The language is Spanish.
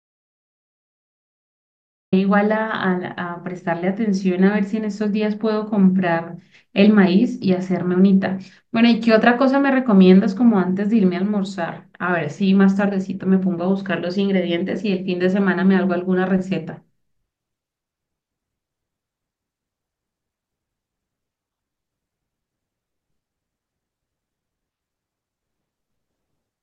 igual a, a- a prestarle atención a ver si en estos días puedo comprar el maíz y hacerme unita. Bueno, ¿y qué otra cosa me recomiendas como antes de irme a almorzar? A ver si más tardecito me pongo a buscar los ingredientes y el fin de semana me hago alguna receta.